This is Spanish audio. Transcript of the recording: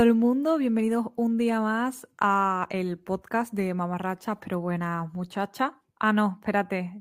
el mundo, bienvenidos un día más a el podcast de Mamarrachas, pero buenas muchachas. Ah, no, espérate,